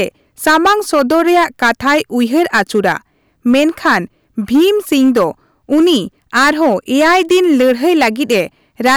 ᱥᱟᱢᱟᱝ ᱥᱚᱫᱚᱨ ᱨᱮᱭᱟᱜ ᱠᱟᱛᱷᱟᱭ ᱩᱭᱦᱟᱹᱨ ᱟᱹᱪᱩᱨᱟ, ᱢᱮᱱ ᱠᱷᱟᱱ ᱵᱷᱤᱢ ᱥᱤᱝ ᱫᱚ ᱩᱱᱤ ᱟᱨᱦᱚᱸ ᱮᱭᱟᱭ ᱫᱤᱱ ᱞᱟᱹᱲᱦᱟᱹᱭ ᱞᱟᱹᱜᱤᱫᱼᱮ